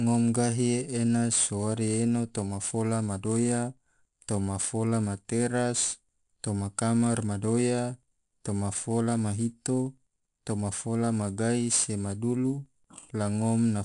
ngom gahi ena so wari eno toma fola madoya, toma fola ma teras toma kamar madoya toma fola ma hito, toma fola ma gai sema dulu la ngom na